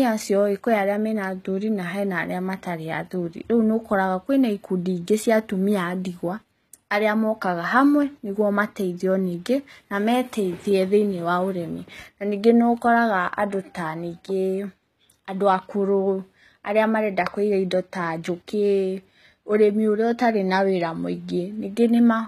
acio-ĩ kwĩ arĩa mena athuri na he arĩa matarĩ athuri. Rĩu nĩũkoraga kwĩna ikundi ingĩ cia atumia a ndigwa arĩa mokaga hamwe nĩguo mateithio ningĩ na meteithie thĩiniĩ wa ũrĩmi. Na ningĩ nĩũkoraga andũ ta ningĩ andũ akũrũ arĩa marenda kũiga indo ta njũkĩ, ũrĩmi ũrĩa ũtarĩ na wĩra mũingĩ, ningĩ nĩmokaga